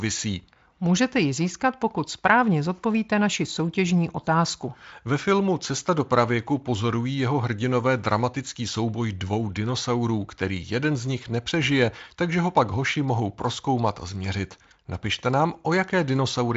souvisí. Můžete ji získat, pokud správně zodpovíte naši soutěžní otázku. Ve filmu Cesta do pravěku pozorují jeho hrdinové dramatický souboj dvou dinosaurů, který jeden z nich nepřežije, takže ho pak hoši mohou proskoumat a změřit. Napište nám, o jaké dinosaury